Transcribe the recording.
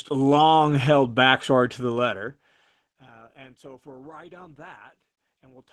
long held backstory to the letter. Uh, and so, if we're right on that, and we'll